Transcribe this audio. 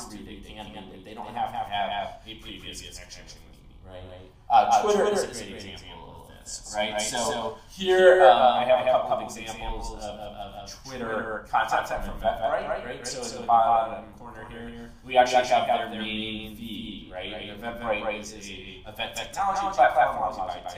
to read it can read it. They don't have to have a previous connection with me, right? Uh, Twitter is a great example of this, right? So here um, I have a couple of examples of, of Twitter content from Eventbrite, right? So in the bottom corner here, we actually have their main feed, right? And Eventbrite is a event technology platform, allows you to buy